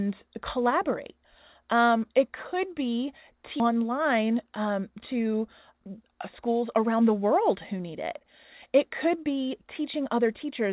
and collaborate. Um, it could be teaching online um, to uh, schools around the world who need it. It could be teaching other teachers